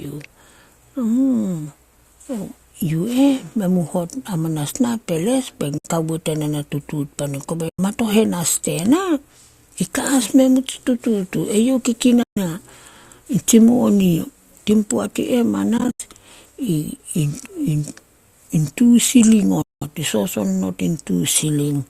Yu eh men mu hot amanas nah peles, bain kawo tena na tutuut pan on. Kobei matohen as tena, i kame as me tsi tutuut uh. Eyouh kikinan a tsi moni. Tin poat i eh manas, in tu siling onot, soson not in tu siling.